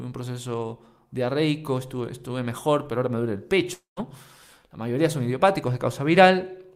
un proceso diarreico, estuve, estuve mejor, pero ahora me duele el pecho, ¿no? La mayoría son idiopáticos de causa viral